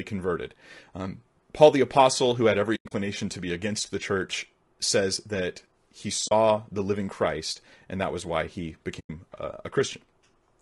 converted. Um, Paul the Apostle, who had every inclination to be against the church, says that he saw the living Christ, and that was why he became a Christian.